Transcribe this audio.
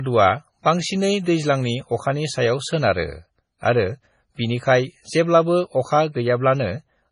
बांसिनै दैज्लांनि अखानि सायाव सोनारो आरो बिनिखाय जेब्लाबो अखा गैयाब्लानो